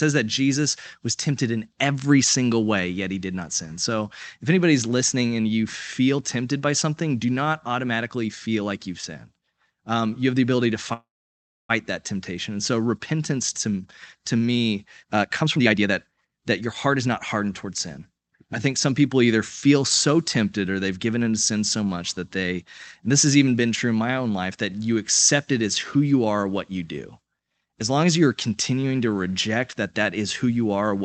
says that Jesus was tempted in every single way, yet he did not sin. So if anybody's listening and you feel tempted by something, do not automatically feel like you've sinned. Um, you have the ability to fight that temptation. And so repentance to, to me uh, comes from the idea that, that your heart is not hardened towards sin. I think some people either feel so tempted or they've given into sin so much that they, and this has even been true in my own life, that you accept it as who you are, what you do. As long as you're continuing to reject that that is who you are, what